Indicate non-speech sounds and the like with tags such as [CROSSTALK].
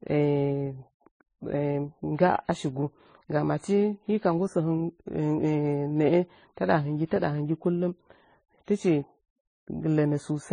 [HESITATION] ngga a shigu nggau achi hi ka nggoso [HESITATION] nə’ə tada hɨnggi – taɗa hɨnggi kullum tɨchi lənə susai